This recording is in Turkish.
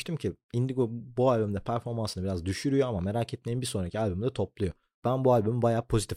ki Indigo bu albümde performansını biraz düşürüyor ama merak etmeyin bir sonraki albümde topluyor. Ben bu albümü bayağı pozitif